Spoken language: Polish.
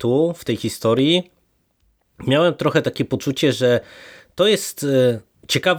w tej historii miałem trochę takie poczucie, że to jest e, ciekawa